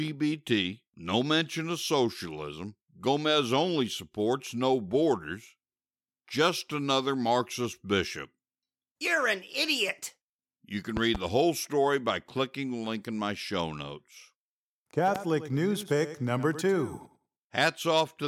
LGBT, no mention of socialism. Gomez only supports no borders, just another Marxist bishop. You're an idiot. You can read the whole story by clicking the link in my show notes. Catholic, Catholic News Pick number two. Hats off to